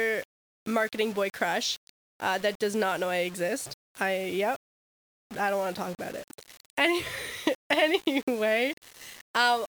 marketing boy crush uh, that does not know I exist. I, yep. I don't want to talk about it. Any, anyway, um,